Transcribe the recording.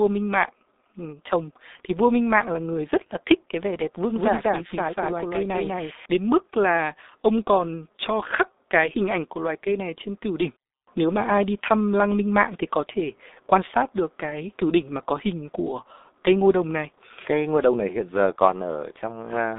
vua Minh Mạng trồng ừ, thì vua Minh Mạng là người rất là thích cái vẻ đẹp vương giả quý phái của loài cây này đến mức là ông còn cho khắc cái hình ảnh của loài cây này trên cửu đỉnh nếu mà ai đi thăm lăng minh mạng thì có thể quan sát được cái cửu đỉnh mà có hình của cây ngô đồng này cây ngô đồng này hiện giờ còn ở trong uh...